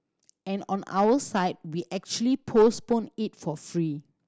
and on our side we actually postpone it for free